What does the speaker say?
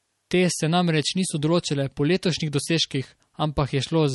Te se namreč niso določale po letošnjih dosežkih, ampak je šlo